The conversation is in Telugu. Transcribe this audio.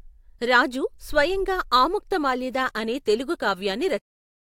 రాజు స్వయంగా ఆముక్తమాల్యద అనే తెలుగు కావ్యాన్ని రచించాడు.